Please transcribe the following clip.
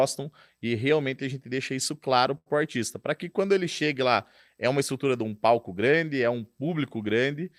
gostam, e realmente a gente deixa isso claro para o artista, para que quando ele chegue lá, é uma estrutura de um palco grande, é um público grande,